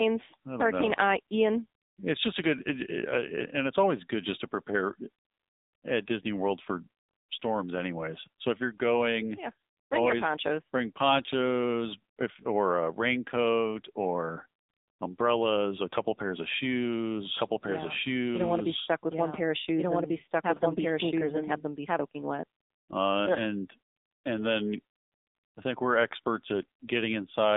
Hurricane I, Ian it's just a good, it, uh, it, and it's always good just to prepare at Disney World for storms, anyways. So if you're going, yeah. bring your ponchos. Bring ponchos, if or a raincoat or umbrellas, a couple pairs of shoes. Yeah, you don't want to be stuck with one pair of shoes and have them be sneakers and have them be soaking wet. Uh, and and then I think we're experts at getting inside,